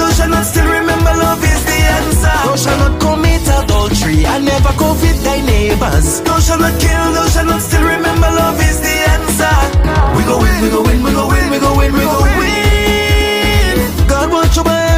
no shall not still remember love is the answer. Thou shall not commit adultery and never covet thy neighbors. Thou shall not kill, thou shall not still remember love is the answer. We go win, we go win, we go win, we go win, we go win. God watch over